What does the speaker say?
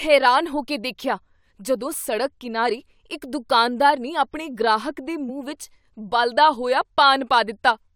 ਹੈਰਾਨ ਹੋ ਕੇ ਦੇਖਿਆ ਜਦੋਂ ਸੜਕ ਕੀਨਾਰੇ ਇੱਕ ਦੁਕਾਨਦਾਰ ਨੇ ਆਪਣੇ ਗ੍ਰਾਹਕ ਦੇ ਮੂੰਹ ਵਿੱਚ ਬਲਦਾ ਹੋਈਆ ਪਾਨ ਪਾ ਦਿੱਤਾ।